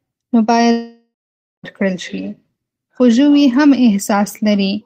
نو باید ورکړل شي. خو ژوي هم احساس لري،